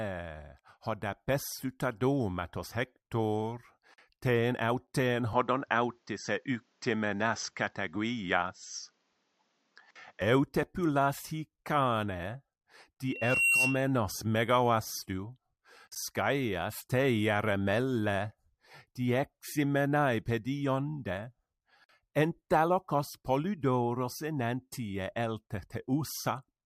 hod apessuta domatos hector, ten auten hodon autis e uctime nas cataguias. Eute pulas hicane, di ercomenos megawastu, scaias teia iaremelle, di eximenae pedionde, entalocos poludoros in antie elte te usat,